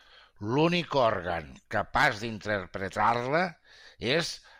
L'únic òrgan capaç d'interpretar-la és